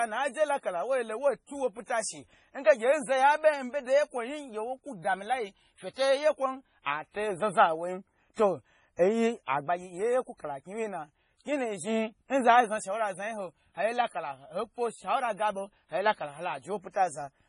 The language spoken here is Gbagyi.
zan a je lakala, wo lo wo twuwo pita shi, nge gye nzaye haɓe, nɓodaye n kwo nyi-i, gye wo kwu da mi lai fye to ye kwon, a to znazna n woin, to oyi agbagyi, yi ye ye kwu kala n knyi wyi-i na, knyi nu-zhni nza zna shaura znai n ho, ho lakala, ho pwo shaura gaɓo, ho lakala halo haje wo pitaza,